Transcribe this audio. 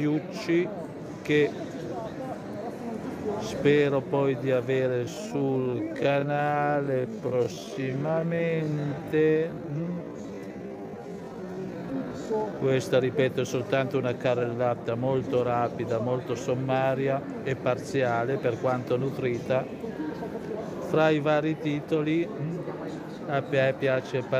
Mariucci che spero poi di avere sul canale prossimamente questa ripeto è soltanto una carrellata molto rapida, molto sommaria e parziale per quanto nutrita fra i vari titoli a me piace